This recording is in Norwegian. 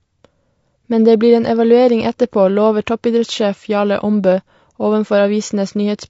Men det blir en evaluering etterpå, lover toppidrettssjef Jarle Aambø ovenfor Avisenes Nyhetsbyrå